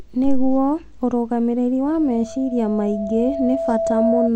Nĩguo, ũrũgamĩrĩri wa meciria maingĩ nĩ bata mũno.